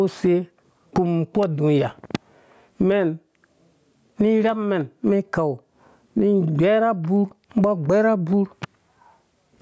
kose kpum kpu aduya mɛn nu irham mɛn. mɛm khau nu ghɛr abuur ba gbɛr abuur